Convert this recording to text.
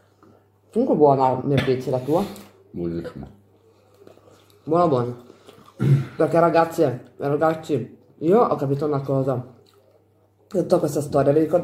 Comunque buona la mia pizza, la tua? Buonissima. Buona buona. Perché ragazzi, eh, ragazzi, io ho capito una cosa. Tutta questa storia, vi ricordate